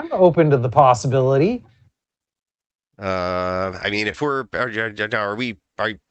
I'm open to the possibility. Uh, I mean, if we're are, are we are